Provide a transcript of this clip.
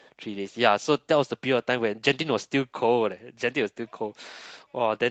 three days ya so that was the period of time when Genting was still cold leh Genting was still cold !woah! then